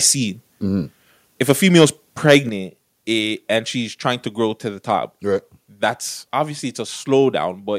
see. Mm-hmm. If a female's pregnant eh, and she's trying to grow to the top, right? That's obviously it's a slowdown, but